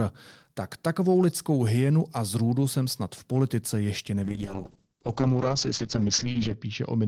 tak takovou lidskou hyenu a zrůdu jsem snad v politice ještě neviděl. Okamura si sice myslí, že píše o